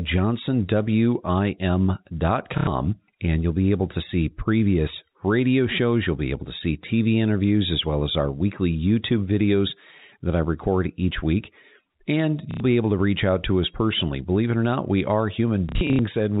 johnsonwim.com and you'll be able to see previous radio shows. You'll be able to see TV interviews as well as our weekly YouTube videos that I record each week. And you'll be able to reach out to us personally. Believe it or not, we are human beings and